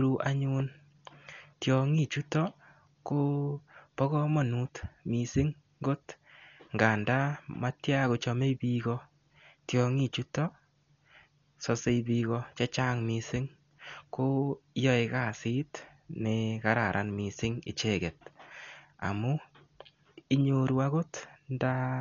anyun tiong'ik chuto ko bo komonut mising kot ng'anda matia kochome biiko tiong'ik chuto sosei biko che chang mising ko yoe kasit nekararan mising icheket amu inyoru akot